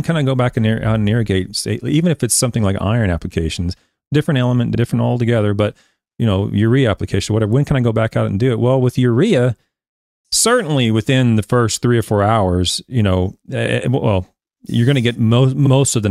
can I go back and ir- out and irrigate, even if it's something like iron applications, different element, different altogether, but you know, urea application, whatever, when can I go back out and do it? Well, with urea, certainly within the first three or four hours, you know, uh, well, you're going to get most most of the